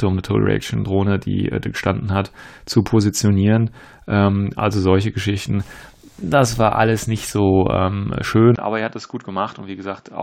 um eine Total Reaction Drohne, die äh, gestanden hat, zu positionieren. Ähm, also solche Geschichten. Das war alles nicht so ähm, schön, aber er hat es gut gemacht und wie gesagt